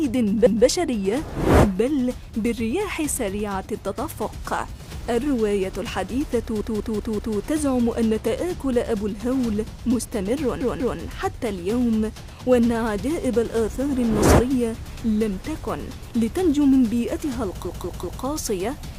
بأيد بشرية بل بالرياح سريعة التدفق الرواية الحديثة تزعم أن تآكل أبو الهول مستمر حتى اليوم وأن عجائب الآثار المصرية لم تكن لتنجو من بيئتها القاسية